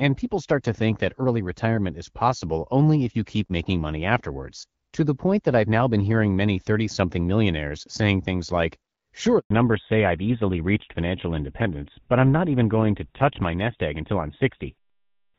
and people start to think that early retirement is possible only if you keep making money afterwards, to the point that I've now been hearing many 30 something millionaires saying things like, Sure, numbers say I've easily reached financial independence, but I'm not even going to touch my nest egg until I'm 60.